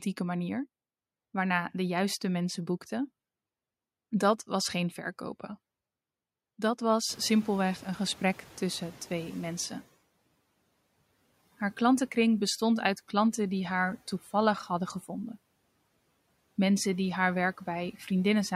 manier, waarna de juiste mensen boekte. Dat was geen verkopen. Dat was simpelweg een gesprek tussen twee mensen. Haar klantenkring bestond uit klanten die haar toevallig hadden gevonden. Mensen die haar werk bij vriendinnen